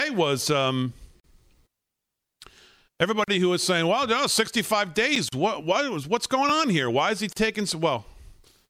was um, everybody who was saying, "Well, oh, 65 days. What what was what's going on here? Why is he taking so well?"